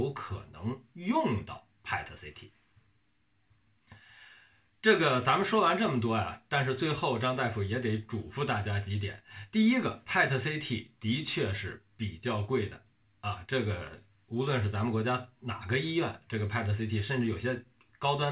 可能用到 PET CT。这个咱们说完这么多呀，但是最后张大夫也得嘱咐大家几点：第一个，PET CT 的确是比较贵的啊，这个。无论是咱们国家哪个医院，这个 PET CT，甚至有些高端